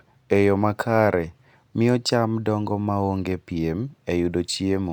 e yo makare miyo cham dongo maonge piem e yudo chiemo.